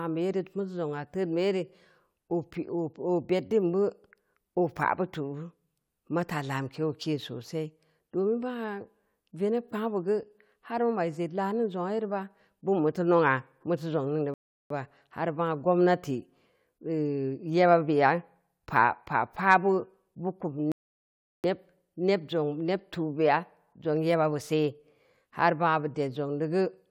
mabeu yoo kiin, zongu waa teudn bu yere, oo pii oo beddin mu, oo pa’bu tur u, mata lamke oo kin sosai, amma bangna veneb kpangnu bee geu, har ma’i zed laa-ningn zongn yere ba, beun muteu nongna muteu zong ningni ba, har bangna gommati hmm yeba beya pa’ pa’ paabu, bu kum ned neb zong, neb tu’ beya zong yeba bu see, har bangnuu bud ed zongneu geu…